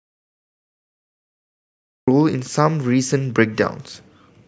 role in some recent breakdowns